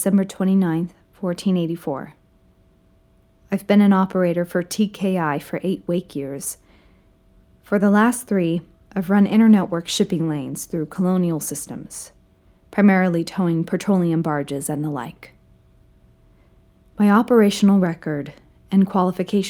December 29, 1484. I've been an operator for TKI for eight wake years. For the last three, I've run internetwork shipping lanes through colonial systems, primarily towing petroleum barges and the like. My operational record and qualifications